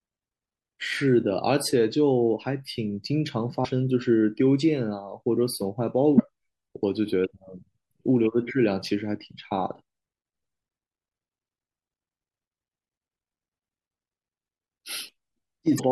是的，而且就还挺经常发生，就是丢件啊或者损坏包儿。我就觉得物流的质量其实还挺差的。寄包